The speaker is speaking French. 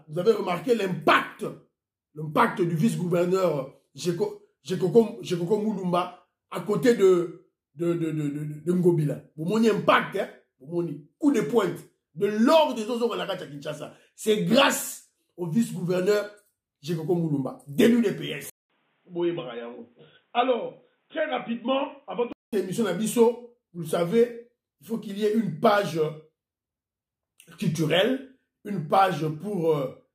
Vous avez remarqué l'impact, l'impact du vice-gouverneur Géco euh, Jekoko, Moulumba à côté de, de, de, de, de, Ngobila. Vous impact, hein? Vous coup de pointe de l'ordre des Ozo à Kinshasa. C'est grâce au vice-gouverneur Jekoko Moulumba, d'élu des PS. Alors, très rapidement, avant tout côté émission Nabiso, vous le savez, il faut qu'il y ait une page culturelle, une page pour euh,